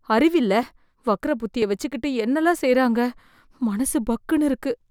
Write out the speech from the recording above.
அறிவியல்ல வக்ர புத்தி யை வெச்சுக்கிட்டு என்னெலாம் செய்யறாங்க. மனசு பக்குனு இருக்கு